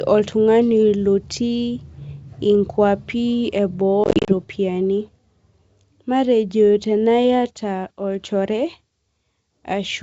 oltungani otii nkwapi eboo iropiyiani matejo tanaa iyata olchoreashu